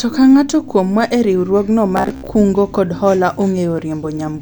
ka ng'ato kuomwa e riwruogno mar kungo kod hola ong'eyo riembo